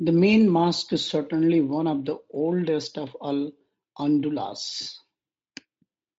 The main mosque is certainly one of the oldest of Al-Andalus.